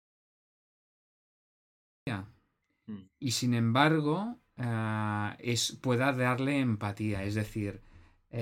simpatía. Mm. Y sin embargo, es, pueda darle empatía, es decir,